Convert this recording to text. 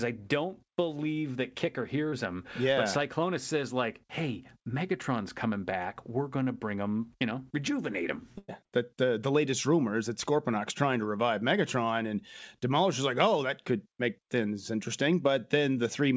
I don't believe that Kicker hears him. Yeah. But Cyclonus says like, "Hey, Megatron's coming back. We're gonna bring him. You know, rejuvenate him." Yeah. That the the latest rumor is that Scorponok's trying to revive Megatron, and Demolisher's like, "Oh, that could make things interesting." But then the three